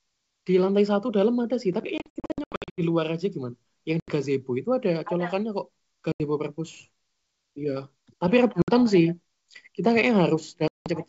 di lantai satu dalam ada sih, tapi ya kita nyobain di luar aja gimana? Yang gazebo itu ada Ada. colokannya kok, gazebo perpus. Iya, tapi rebutan sih. Kita kayaknya harus datang cepet-cepet